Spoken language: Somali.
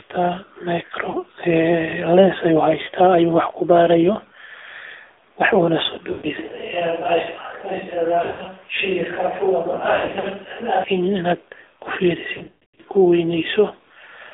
micro lense ayu haysta uu wax kubaarayo wuxuuna soo dhaweysanaya bahashan waxaa lugu isticmaala sheyga kaa fog ama ay yar an la arkeynin inad kufiirisid ad kuweyneyso